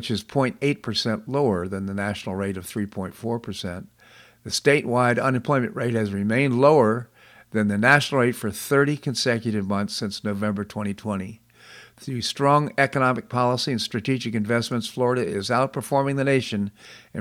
is 0.8% lower than the national rate of 3.4%. The statewide unemployment rate has remained lower than the national rate for 30 consecutive months since November 2020. Through strong economic policy and strategic investments, Florida is outperforming the nation and